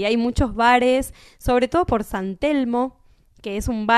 y hay muchos bares, sobre todo por San Telmo, que es un